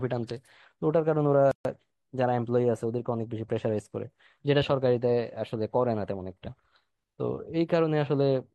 আনতে তো ওটার কারণে ওরা যারা এমপ্লয়ি আছে ওদেরকে অনেক বেশি প্রেশারাইজ করে যেটা সরকারিতে আসলে করে না তেমন একটা তো এই কারণে আসলে